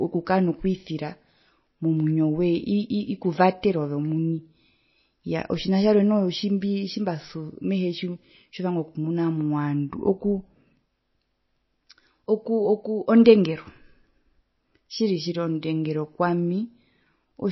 okukaa nokwisira momwinyowee ikuvatera ove omuni, yaa otjina tjarwe noho tjimbi tjiimbasu mehee tjiuu tjiuvanga okumuna movandu okuu oku oku ondengero tjiri tjiri ondengero kwami